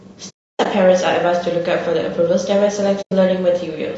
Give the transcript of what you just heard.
students and parents are advised to look out for the approval stamp when selecting learning materials